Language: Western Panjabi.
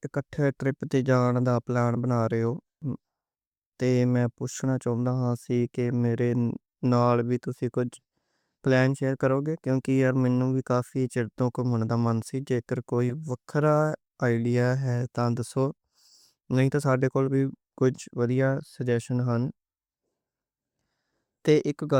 اکٹھے ٹرپ تے جانا پلان بنا رہے ہو۔ تے میں پچھنا چاہن رہا سی کہ میرے نال وی تسی کجھ پلان شیئر کرو گے، کیونکہ مینوں وی کافی چڑھدے کرنے دا من سی، جے کر کوئی وکھرا آئیڈیا ہے تاں دسو؛ نہیں تاں ساڈے کول وی کجھ ودھیا سجیشن ہے۔ تے اک گل